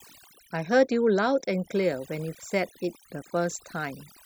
I heard you loud and clear when you've said it the first time